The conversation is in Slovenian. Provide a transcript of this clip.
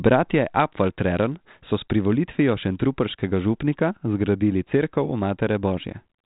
Bratje Apfaltrern so s privolitvijo šentruperškega župnika zgradili cerkev Matere božje.